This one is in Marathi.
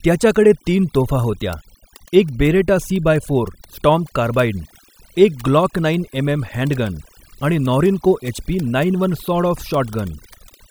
त्याच्याकडे तीन तोफा होत्या एक Beretta C by four storm carbine, एक ग्लॉक नाईन एमएम हँडगन आणि Norinco HP nine one sawed off shotgun.